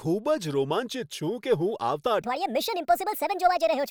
ખૂબ જ રોમાંચિત છું કે હું આવતા અઠવાડિયે મિશન ઈમ્પોસિબલ સેવન જોવા જઈ રહ્યો